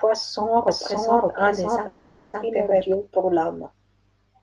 poissons représente un des primordiaux pour l'Homme.